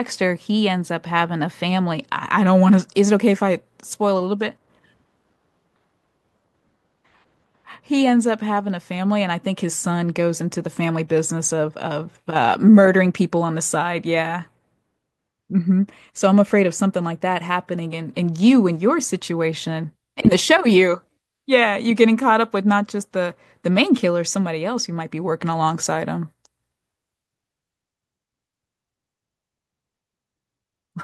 Dexter, he ends up having a family. I, I don't want to. Is it okay if I spoil a little bit? He ends up having a family, and I think his son goes into the family business of of uh, murdering people on the side. Yeah. hmm So I'm afraid of something like that happening in in you in your situation in the show you. Yeah, you getting caught up with not just the the main killer, somebody else you might be working alongside him.